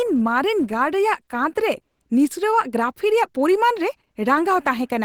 ᱢᱟᱨᱮᱱ ᱜᱟᱲ ᱨᱮᱭᱟᱜ ᱠᱟᱸᱛᱨᱮ ᱱᱤᱥᱲᱟᱟᱹᱣ ᱜᱨᱟᱯᱷᱤ ᱨᱮᱭᱟᱜ ᱯᱚᱨᱤᱢᱟᱱ ᱨᱮ ᱨᱟᱹᱜᱟᱣ ᱛᱟᱦᱮᱸ ᱠᱟᱱᱟ